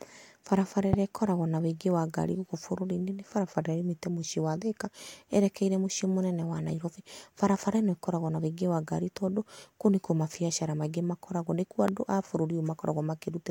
Barabara ĩrĩa ĩkoragwo na ũingĩ wa andũ gũkũ bũrũri-inĩ nĩ barabara ĩrĩa yumĩte mũciĩ wa Thika yerekeire mũciĩ mũnene wa Nairobi. Barabara ĩno ĩkoragwo na ũingĩ wa ngari tondũ kũu nĩkuo mabiacara maingĩ makoragwo. Nĩkuo andũ a bũrũri ũyũ makoragwo makĩrutĩra